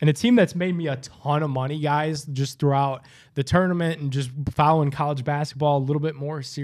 And a team that's made me a ton of money, guys, just throughout the tournament and just following college basketball a little bit more